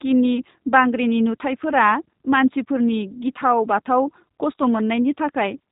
तुर्कीनि बांग्रिनि नुथाइफोरा मानसिफोरनि गिथाव बाथाव खस्थ' मोन्नायनि थाखाय